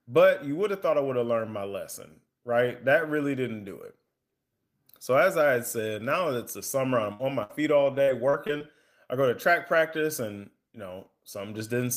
But you would have thought I would have learned my lesson, right? That really didn't do it. So, as I had said, now that it's the summer, I'm on my feet all day working. I go to track practice, and, you know, something just didn't